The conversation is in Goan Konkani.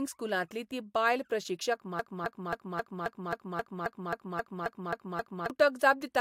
स्कुलांतली ती बायल प्रशिक्षक तुटक जाप दिताली.